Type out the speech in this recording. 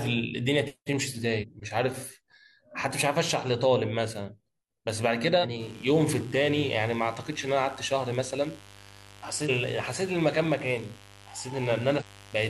ال- الدنيا تمشي إزاي مش عارف حتى مش عارف أشرح لطالب مثلا بس بعد كده يعني يوم في التاني يعني ما أعتقدش إن أنا قعدت شهر مثلا حسيت ال- حسيت إن المكان مكاني حسيت إن إن أنا بقيت